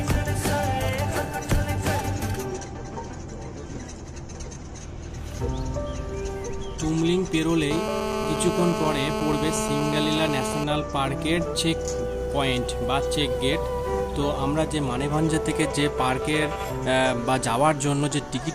কিছুক্ষণ পরে পড়বে সিঙ্গালিলা ন্যাশনাল পার্কের চেক পয়েন্ট বা চেক গেট তো আমরা যে মানেভাঞ্জা থেকে যে পার্কের বা যাওয়ার জন্য যে টিকিটটা